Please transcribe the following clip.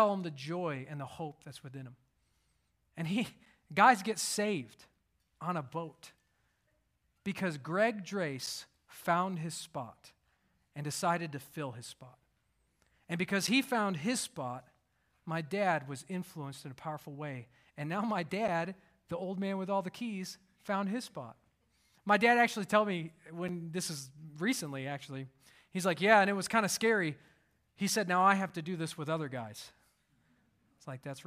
them the joy and the hope that's within them. And he, guys get saved on a boat because Greg Drace found his spot and decided to fill his spot. And because he found his spot, my dad was influenced in a powerful way. And now my dad, the old man with all the keys, found his spot. My dad actually told me when this is recently, actually, he's like, Yeah, and it was kind of scary. He said, Now I have to do this with other guys. It's like, That's